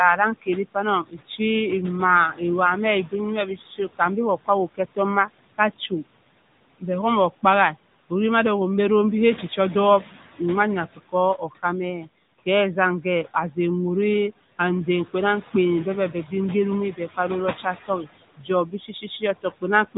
arankari panonng ochi-e ema owowa me ababu-me byuri chitt kann be kwu ka etomam k’acho be wommo okp-e owuri be a ochi obop nwa-yi fe ko okka me ke ezam me azen wuri mndan kpannang kpan be deen ka-arronyi onori ocha ottoku chop bipuyiri ottoku kpannang